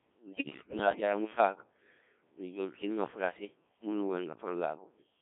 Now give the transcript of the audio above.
uliis ma jaraam ufaak nujool kindi uŋa farasi miin uwuhéén gapoor gagu